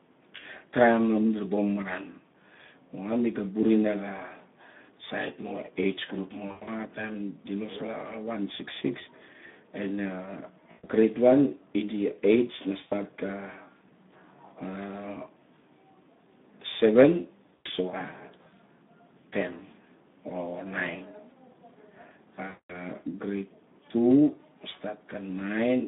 Taim lamun di ra ba om maram, moxawa mi ga burin iak a sait moxa aids grup. Moxawa taim di ga asoxo a one six six ina grade one, idi a aids a stat ka a- a seven uso xa ten o nine. A grade two, stat ka nine